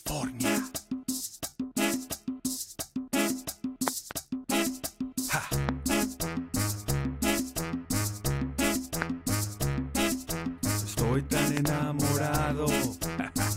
California. Ja. Estoy tan enamorado.